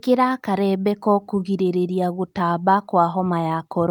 Ĩkĩra karembeko kũgirĩrĩa gũtamba kwa homa ya